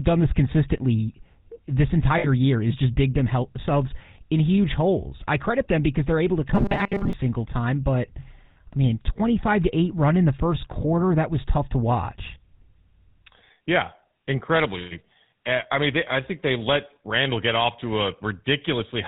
done this consistently this entire year is just dig themselves in huge holes. I credit them because they're able to come back every single time, but I mean, 25 to 8 run in the first quarter, that was tough to watch. Yeah, incredibly. I mean, they, I think they let Randle get off to a ridiculously